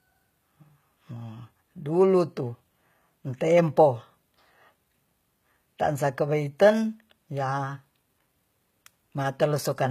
dulu tu tempo tansakoweiten ya matelosokanampasar